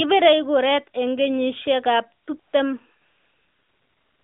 Kibirei kuret eng kenyishiekab tuptem